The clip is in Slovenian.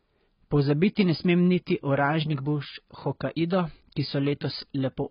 Pozabiti ne smem niti oranžnih buč hokaido, ki so letos lepo